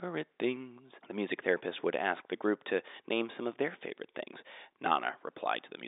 things. The music therapist would ask the group to name some of their favorite things. Nana replied to the